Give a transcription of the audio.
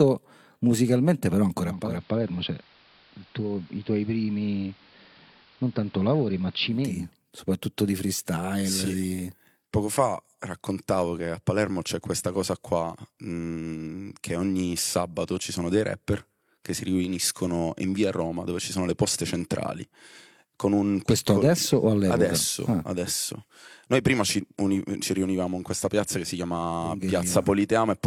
Musicalmente però ancora a Palermo c'è cioè, tuo, i tuoi primi, non tanto lavori, ma cimenti, soprattutto di freestyle. Sì. Di... Poco fa raccontavo che a Palermo c'è questa cosa qua, mh, mm, che ogni sabato ci sono dei rapper che si riuniscono in via Roma, dove ci sono le poste centrali. Piccolo... Questo adesso o all'epoca? Adesso, ah. adesso. Noi prima ci, uni... ci, riunivamo in questa piazza che si chiama Ungheria. Piazza Politeama e